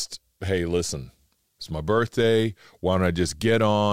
hey, listen, it's my birthday. Why don't I just get on,